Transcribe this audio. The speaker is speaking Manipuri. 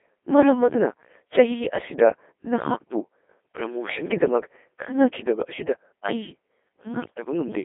ꯃꯔꯝ ꯑꯗꯨꯅ ꯆꯍꯤ ꯑꯁꯤꯗ ꯅꯍꯥꯛꯄꯨ ꯄ꯭ꯔꯃꯣꯁꯟꯒꯤꯗꯃꯛ ꯈꯟꯅꯈꯤꯗꯕ ꯑꯁꯤꯗ ꯑꯩ ꯉꯛꯇꯕ ꯉꯝꯗꯦ ꯫ (ꯁꯤꯟꯃꯤ ꯱)